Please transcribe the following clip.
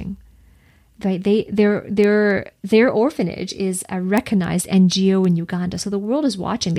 they their their their orphanage is a recognized NGO in Uganda so the world is watching